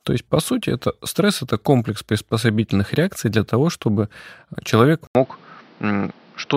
То есть, по сути, это, стресс — это комплекс приспособительных реакций для того, чтобы а, человек мог что-то